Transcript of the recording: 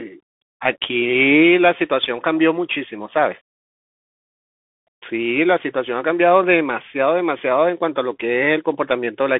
aquí la situación cambió muchísimo, ¿sabes? Sí, la situación ha cambiado demasiado, demasiado en cuanto a lo que es el comportamiento de la